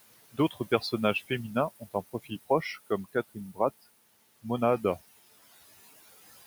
D'autres personnages féminins ont un profil proche, comme Katrine Bratt, Mona Daa.